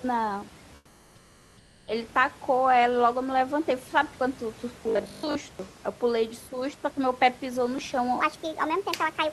Não. Ele tacou ela, logo eu me levantei. Sabe que quando tu, tu pula de susto? Eu pulei de susto, só que meu pé pisou no chão. Acho que ao mesmo tempo que ela caiu